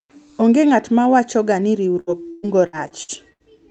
onge ng'at ma wacho ga ni riwruog kungo rach